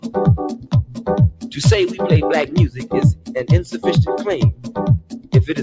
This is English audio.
To say we play black music is an insufficient claim if it is